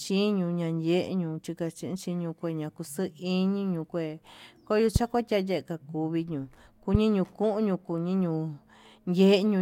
chiguo ñayiguó yeñuu chika chiño kue ña'a, ñakuxuu iño kue koyo xaka